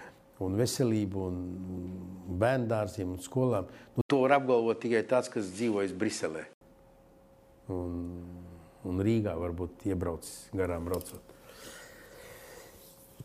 un veselību un, un bērndārziem un skolām. Nu, to var apgalvot tikai tāds, kas dzīvojas Briselē un, un Rīgā varbūt iebraucis garām braucot.